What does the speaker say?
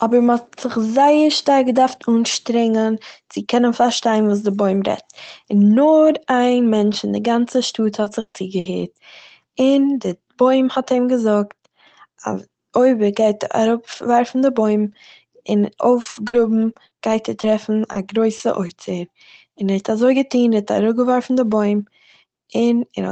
אבער מ'האט זיך זייער שטארק געדארפט אנשטרענגען צו קענען פארשטיין וואס די בוים רעדט, און נאר איין מענטש אין די גאנצע שטאט האט זיך צוגעהערט און, דער בוים האט אים געזאגט, אז אויב ער גייט אראפווארפן די בוים און אויפגראבן, גייט ער טרעפן א גרויסע אוצר. און ער האט אזוי געטוהן; ער האט אראפגעווארפן די בוים און, ער